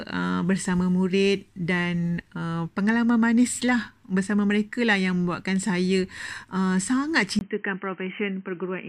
uh, bersama murid dan uh, pengalaman manislah bersama mereka lah yang membuatkan saya uh, sangat cintakan profession perguruan